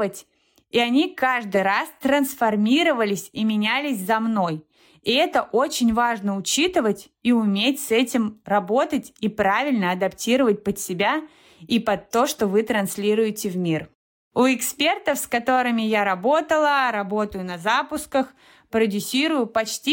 и они каждый раз трансформировались и менялись за мной. И это очень важно учитывать и уметь с этим работать и правильно адаптировать под себя и под то, что вы транслируете в мир. У экспертов, с которыми я работала, работаю на запусках, продюсирую, почти